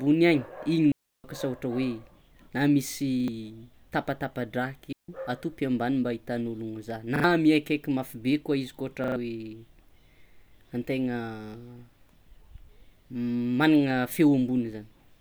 ambony any igny ataoko asa ohatra hoe ah misy tapatapadraha akeo atopy ambany mba ahitan'ologno zah na mihaikaiky mafy be koa izy koa ohatra hoe antegna magnagna feo ambony zany.